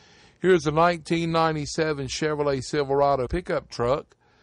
Here's a 1997 Chevrolet Silverado pickup truck,